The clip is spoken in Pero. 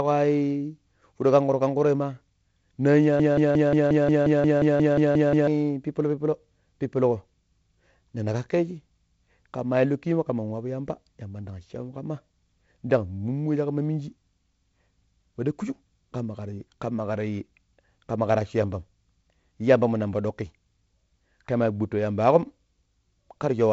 ya fudi kanro kangroi ma nanyanan anii pipilo pipilo pipilgo ne ni kakeji kama illo kichimom kaman wabu yambam yamban dan show mu kamma dan mumu wai shi kanma minji ma dakujukum kamma kari kammakari kamakariashu yambam yambamu mu nomba ɗuki kema guto yambago kar show